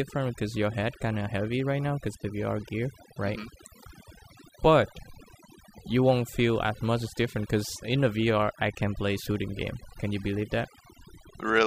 different because your head kind of heavy right now because the VR gear, right? Mm-hmm. But you won't feel as much as different because in the VR I can play shooting game. Can you believe that? Really?